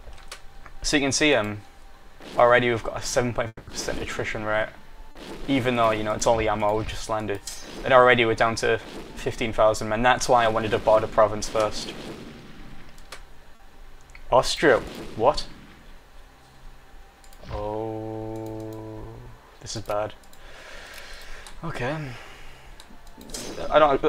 So you can see um, already we've got a 7.5% attrition rate, even though you know it's only ammo we just landed. And already we're down to 15,000 men. That's why I wanted to border province first. Austria, what? Oh, this is bad. Okay. I don't.